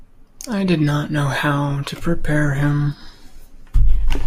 I did not know how to prepare him..